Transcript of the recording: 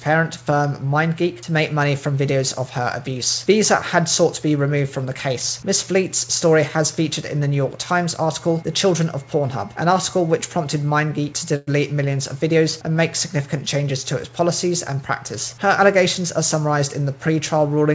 parent firm MindGeek to make money from videos of her abuse. Visa had sought to be removed from the case. Ms. Fleites' story has featured in the New York Times article, The Children of Pornhub, an article which prompted MindGeek to delete millions of videos and make significant changes to its policies and practice. Her allegations are summarized in the pre-trial ruling